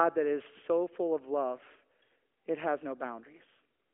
that is so full of love, it has no boundaries.